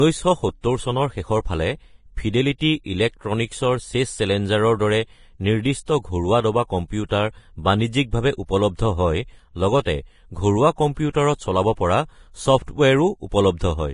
১৯৭০ চনৰ শেষৰ ফালে ফিডেলিটি ইলেক্ট্ৰনিকছৰ চেছ চেলেঞ্জাৰৰ দৰে নিৰ্দিষ্ট ঘৰুৱা দবা কম্পিউটাৰ বাণিজ্যিকভাৱে উপলব্ধ হয়, লগতে ঘৰুৱা কম্পিউটাৰত চলাব পৰা ছফ্টৱেৰো উপলব্ধ